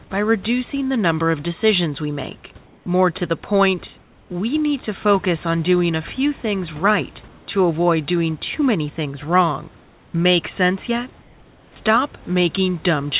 by reducing the number of decisions we make. More to the point, we need to focus on doing a few things right to avoid doing too many things wrong. Make sense yet? Stop making dumb